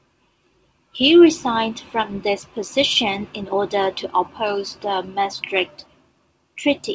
He resigned from this position in order to oppose the Maastricht Treaty.